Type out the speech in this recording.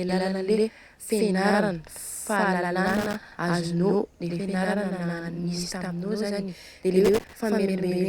alalan'ny le fianarana, fahalalana azônô. Ilay fianarana nisy taminô zany an, dia le oa famerimberegnana